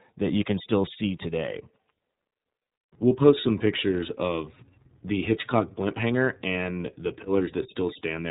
that you can still see today. We'll post some pictures of the Hitchcock blimp Hangar and the pillars that still stand there